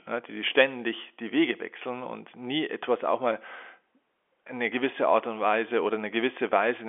ne, die ständig die Wege wechseln und nie etwas auch mal eine gewisse Art und Weise oder eine gewisse Weise,